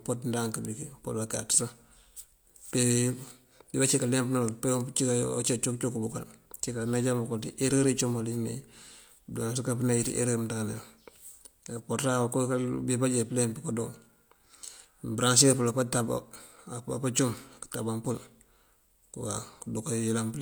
umpaţ ndank bëënkí, umpaţ báakáaţ sá. Mee bancí kooleempënawël pee abací kooleempënawël peenkacok cookan bëkël, ací kaaneej ţí erëër dí cumal imee bëjooţ káapëëneej dí erëër mëënţandáne. Porëtabël koowí bibaajee pëëleemp kado; mëëmbëraŋësir pël apaancum këëntábaŋ pël këëndu kayëlan